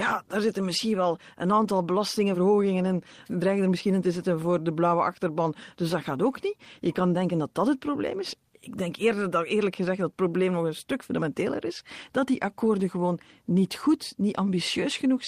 ja, daar zitten misschien wel een aantal belastingenverhogingen in, dreigen er misschien in te zitten voor de blauwe achterban, dus dat gaat ook niet. Je kan denken dat dat het probleem is ik denk eerder dat, eerlijk gezegd, dat het probleem nog een stuk fundamenteler is. Dat die akkoorden gewoon niet goed, niet ambitieus genoeg